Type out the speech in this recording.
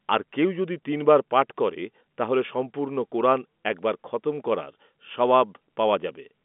আর কেউ যদি তিন বার পাঠ করে তাহলে সম্পূর্ণ কোরান এক বার খতম করার সাওয়াব পাওয়া যাবে